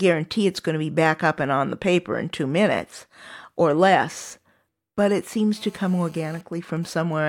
guarantee it's going to be back up and on the paper in two minutes or less, but it seems to come organically from somewhere